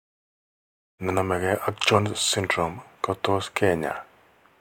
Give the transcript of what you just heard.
akpo kaabarunet ne name kee ak Jones syndrome ko tos ke ny'aay.